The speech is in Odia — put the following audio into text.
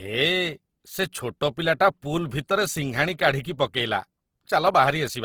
ଏହେ! ସେ ଛୋଟ ପିଲାଟା ପୁଲ୍ ଭିତରେ ସିଙ୍ଘାଣି କାଢ଼ିକି ପକେଇଲା । ଚାଲ ବାହାରି ଆସିବା।